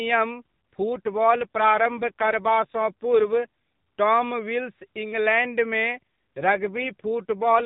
नियम फुटबॉल प्रारम्भ करबासँ पूर्व टॉम विल्स इङ्ग्लैण्डमे रग्बी फुटबॉल